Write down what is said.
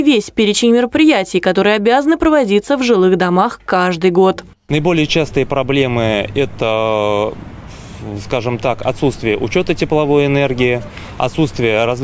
весь перечень мероприятий, которые обязаны проводиться в жилых домах каждый год. Наиболее частые проблемы – это скажем так, отсутствие учета тепловой энергии, отсутствие